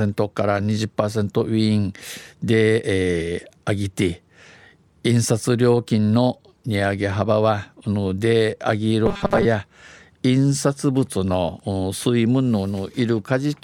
から20%ウィーンで、えー、上げて印刷料金の値上げ幅はので上げる幅や印刷物の水分ののいる家事と